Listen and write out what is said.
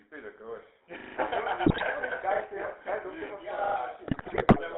play with the girls you know you know you know what you mean guys play hop~ guys don't play hopscotch what the shit you play with the girls